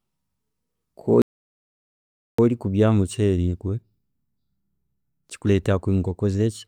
ori kubyaama okyereriirwe kikureetera kwomuka okozire ki,